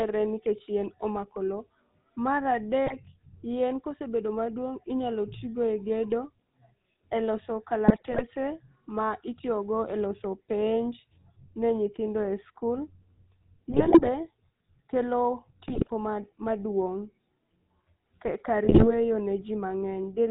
ywere nikech yien omako lowo. Mar adek yien kosebedo maduong inyalo tigo e gedo, e loso kalatese ma itiyo go e loso penj ne nyithindo e sikul. Yien be kelo tipo ma maduong' ka kar yweyo ne jii mang'eny delni